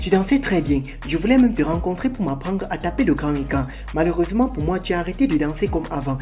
Tu dansais très bien. Je voulais même te rencontrer pour m'apprendre à taper le grand écran. Malheureusement pour moi, tu as arrêté de danser comme avant.